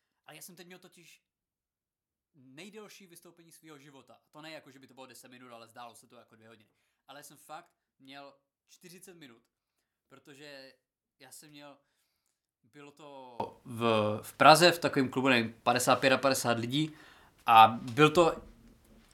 Ale já jsem teď měl totiž nejdelší vystoupení svého života. A to ne jako, že by to bylo 10 minut, ale zdálo se to jako dvě hodiny. Ale jsem fakt měl 40 minut, protože já jsem měl, bylo to v, v Praze, v takovém klubu, nevím, 55 a 50 lidí a byl to